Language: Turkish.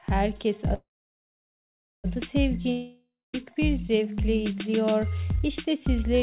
Herkes adı sevgini büyük bir zevkle izliyor. İşte sizler